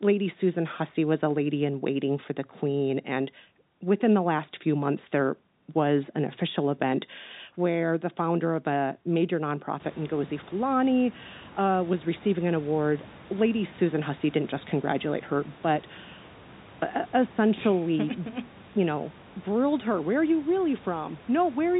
Lady Susan Hussey was a lady in waiting for the Queen. And within the last few months, there was an official event where the founder of a major nonprofit, Ngozi Fulani, uh, was receiving an award Lady Susan Hussey didn't just congratulate her, but uh, essentially, you know, grilled her. Where are you really from? No, where are